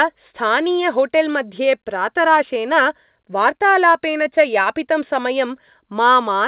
स्थानीयहोटेल् मध्ये प्रातराशेन वार्तालापेन च यापितं समयं माम्